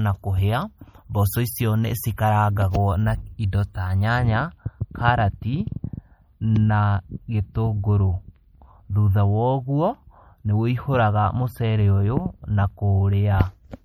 na kũhĩa, mboco icio nĩ cikarangagwo na indo ta nyanya, karati na gĩtũngũrũ. Thutha wa ũguo nĩ wũihũraga mũcere ũyũ na kũũrĩa.